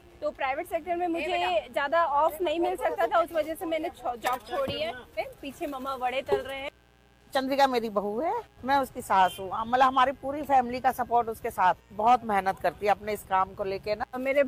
तो private sector में मुझे ज्यादा ऑफ नहीं मिल सकता था उस वजह से मैंने जॉब छोड़ी है पीछे मम्मा वड़े तल रहे हैं चंद्रिका मेरी बहू है मैं उसकी सास हूँ हाँ, मतलब हमारी पूरी फैमिली का सपोर्ट उसके साथ बहुत मेहनत करती है अपने इस काम को लेके ना मेरे